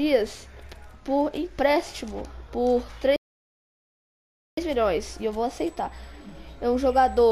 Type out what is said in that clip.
Dias, por empréstimo, por 3 milhões, e eu vou aceitar. É um jogador.